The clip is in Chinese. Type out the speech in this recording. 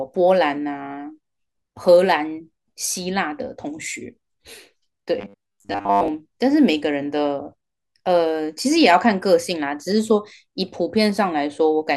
波兰啊、荷兰、希腊的同学，对，然后但是每个人的呃，其实也要看个性啦。只是说以普遍上来说，我感